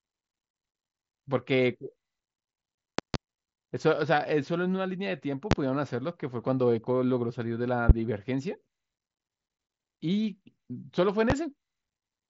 Porque eso, o sea, él solo en una línea de tiempo pudieron hacerlo, que fue cuando Echo logró salir de la divergencia. Y solo fue en ese.